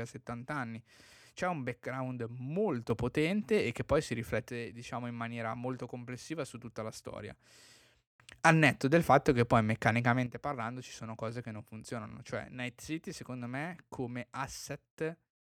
70 anni. C'è un background molto potente e che poi si riflette diciamo in maniera molto complessiva su tutta la storia al netto del fatto che poi meccanicamente parlando ci sono cose che non funzionano. Cioè, Night City, secondo me, come asset